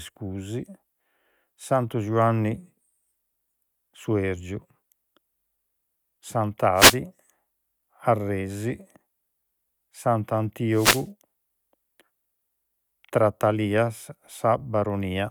Portescusi Santu Giuanni Suergiu Santadi Arresi Santu Antiogu Tratalias Sa Baronìa